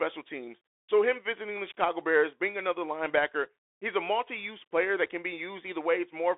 special teams. So him visiting the Chicago Bears, being another linebacker, he's a multi-use player that can be used either way. It's more of